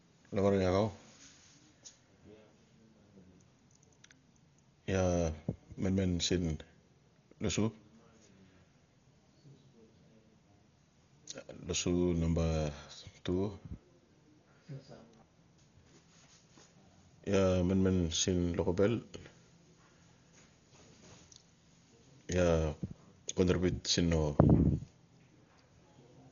Lawarangaxau. iaa manman siin lossu number two iaa manman siin lokobel iaa contribute siin no